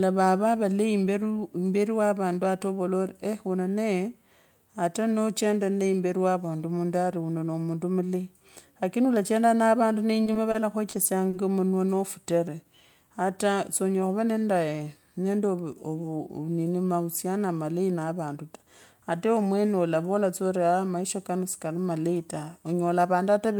vavaa vulia imberi wa vandu ata novola uri wuuno ne ata nochonda nnaye imberi wa vandi ata novola no mundu mulai lakini ulachondaa na vandu mundi ari wauro no mundu mulai lakini ulachendaa na vandu nee inumaa vala kwechesyonya munwa na otaa nochonda nnaye imberi ovu inini amahusiano matei na vandu ta hata yiwe omwene olavola tsa uri maisha kano si kali malei twe onyola ata vandu